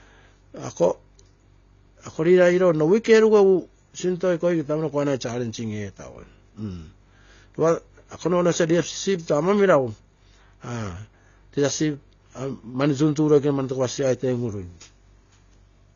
egu ako leader irou nno weak erugu ikoi itmino kuanai challenge etagui lopa akonogu nno serious chief taa ama meragu leadership mani tuntugu loikene mani tokasigai toi un uruine